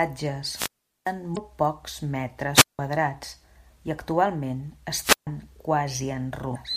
habitatges molt pocs metres quadrats i actualment estan quasi en runes.